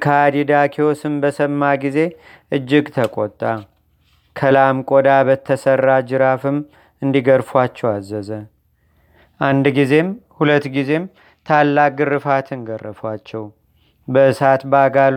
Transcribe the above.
ካዲ ዳኪዎስም በሰማ ጊዜ እጅግ ተቆጣ። ከላም ቆዳ በተሰራ ጅራፍም እንዲገርፏቸው አዘዘ። አንድ ጊዜም ሁለት ጊዜም ታላቅ ግርፋትን ገረፏቸው። በእሳት ባጋሉትም